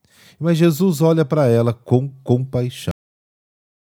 Mas Jesus olha para ela com compaixão,